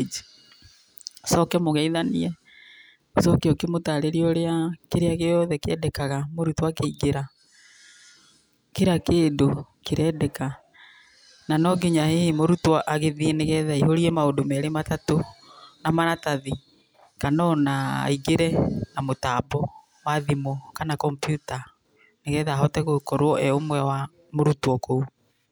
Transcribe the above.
ũcoke mũgeithanie, ũcoke ũkĩmũtarĩrie ũrĩa kĩrĩa gĩothe kĩendekaga mũrutwo akĩingĩra, kira kĩndũ kĩrendeka, na nonginya hihi mũrutwo agĩthiĩ nĩgetha aihũrie maũndũ merĩ matatũ na maratathi, kana ona aingĩre na mũtambo wa thimũ kana kompiuta nĩgetha ahote gũkorwo e ũmwe wa mũrutwo kũu.